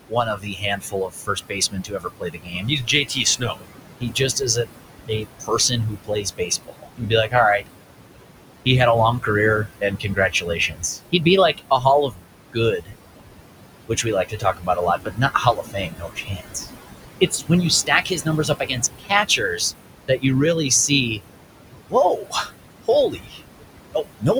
one of the handful of first basemen to ever play the game. He's JT Snow. He just is a a person who plays baseball. You'd be like, all right, he had a long career and congratulations. He'd be like a Hall of Good, which we like to talk about a lot, but not Hall of Fame, no chance. It's when you stack his numbers up against catchers that you really see, whoa, holy, Oh,